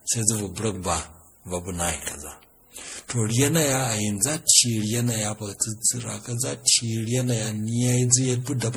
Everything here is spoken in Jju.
be zu bvu̱ brak u̱ ba a boo mu naai ka̱za, to ryen a̱ya, a̱yin za tyyi uryen a̱ya ba̱zuzrak aza tyyi u̱ ryen a̱ya nyai zu yet ba̱